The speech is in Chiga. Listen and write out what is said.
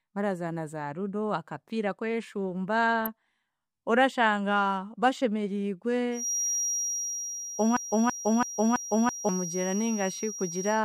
barazaana za rudo, akapiira kweshumba, orashanga bashemeriigwe, omwana mugyera ningashi kugira,